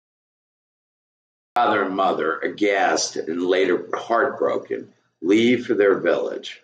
father and mother, aghast and later heartbroken, leave for their village.